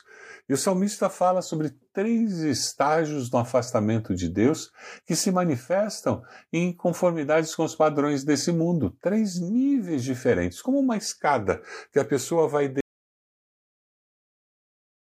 e o salmista fala sobre três estágios do afastamento de Deus que se manifestam em conformidades com os padrões desse mundo. Três níveis diferentes, como uma escada que a pessoa vai